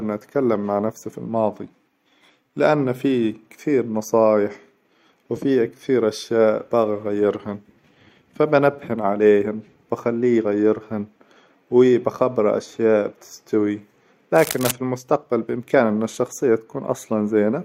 إن أتكلم مع نفسي في الماظي، لأن فيه كثير نصايح وفيه كثير أشياء باغي يغيرها، فبنبهن عليهم بخليه يغيرهم وبخبره أشياء بتستوي، لكنه في المستقبل بإمكانه إن الشخصية تكون أصلاً زينة